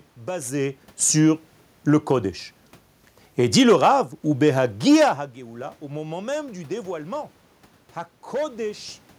basé sur le Kodesh. Et dit le Rav, ou Hageula, au moment même du dévoilement, Kodesh